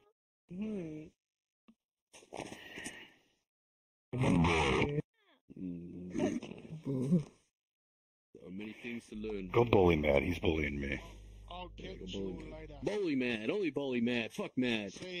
Hmm. many things to learn. Go bully Matt. He's bullying me. I'll yeah, bully you Mad. later. Bully Only bully Mad. Fuck Mad.